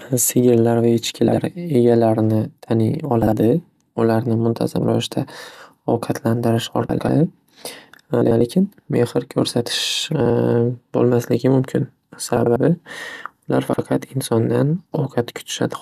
Sigirlar va echkilar egalarini taniy oladi ularni muntazam ravishda ovqatlantirish orqali. Lekin mehr ko‘rsatish bo‘lmasliki mumkin, sababi ular faqat insondan ovqat kutishadi